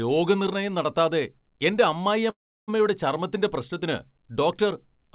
രോഗനിർണയം നടത്താതെ എന്റെ അമ്മായിയമ്മയുടെ ചർമ്മത്തിന്റെ പ്രശ്നത്തിന് ഡോക്ടർ